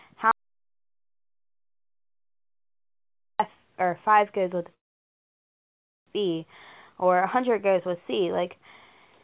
how F or 5 goes with B or 100 goes with C? Like,